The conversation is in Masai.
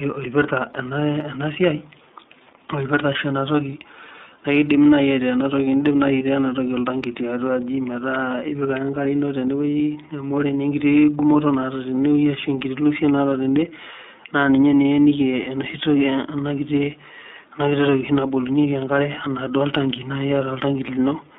eipirta ena siai, naipirta ashu enatoki, naa eidim naii aitaa enatoki oltangi tiatua aji meetaa ipiki ake enkare ino reneweji amu ore enkiti gumoto naata teweji ashu enkiti lusee naata tende naa ninye naa ieniki enakiti toki nabolunyeki enkare ana duo oltang'i, naa ieta oltang'i lino